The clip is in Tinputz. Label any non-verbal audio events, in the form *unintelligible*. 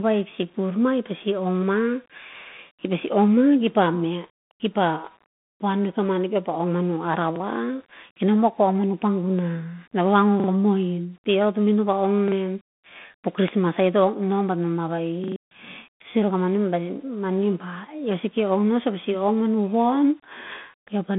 vahik sikur ma, i pasi ong ma'i pasi ong ma ki pah mea, i pah vanoeh kama neo kopah ong manuh arawa, ke nom abuok pah ong manuh panguna. Noh pah vagogom mohin. Pe eo to meh no pah ong nen. Po krismas a i to ong, no bat no ma vaih. To sue ro kama neo *unintelligible* mani ba, eo seke ong nos, eo pasi ong manuh von, keo pah